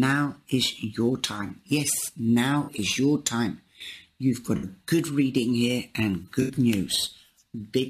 Now is your time. Yes, now is your time. You've got a good reading here and good news. Big